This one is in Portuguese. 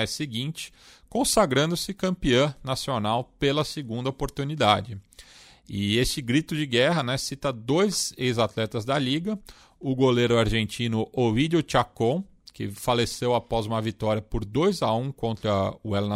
seguinte, consagrando-se campeã nacional pela segunda oportunidade. E este grito de guerra né, cita dois ex-atletas da liga, o goleiro argentino Ovidio Chacon que faleceu após uma vitória por 2 a 1 contra o El